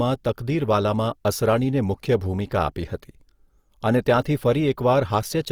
'તકદીરવાલા'માં અસરાનીને મુખ્ય ભૂમિકા આપી હતી અને ત્યાંથી ફરી એક વાર હાસ્ય